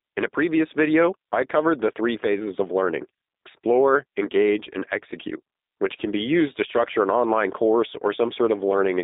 In a previous video, I covered the three phases of learning explore, engage, and execute, which can be used to structure an online course or some sort of learning